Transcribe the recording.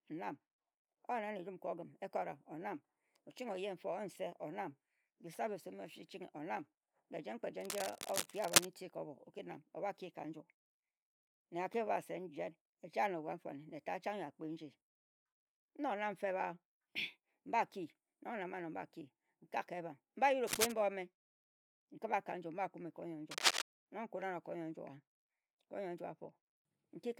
nji oyen onam oching oyee n-fo, oyen effo onam, oyen nsie onam, oyen atabasi, osi, ngu-nyam, kpe-jen, kpe-jen nji ofi aobni-nti ka ohbo onam okan-oba-ki ka nju. Kpe-ne yoi a-ki beb-a-se, eja anor kpe ne-tat chang yoi akpi-nji na we. N-nok nam feb-a, mba ki, mba kak ka ebam, n-yut okpi-mba ome mbak